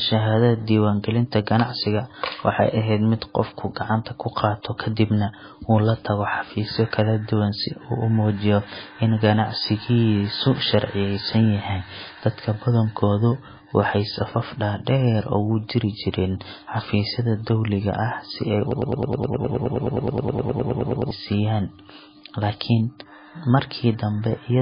shahaadada diiwaangelinta ganacsiga waxay ahayd mid qofku gacanta ku qaato kadibna uu la tago xafiisyo kala duwan si uu u muujiyo in ganacsigiisu sharciyeysan yahay. Dadka badankoodu waxay safaf dhaadheer ugu jiri jireen xafiisyada dowliga ah si ay cusboonaysiiyaan. Laakiin markii danbe,